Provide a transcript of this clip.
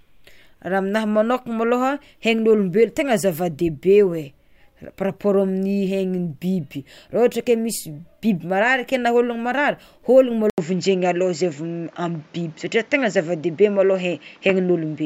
Raha aminaha magnokana malôha haign'olombelo tegna zavadehibe oe par rapport amin'ny haign'ny biby, raha ôhatra ka hoe misy biby marary ake na ologno marary ologno malôha vonjegny aloha zay vao amy biby satria tegna zavadehibe malôha haign'olombelogno.